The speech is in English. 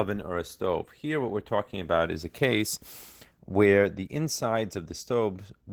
oven or a stove. Here, what we're talking about is a case where the insides of the stoves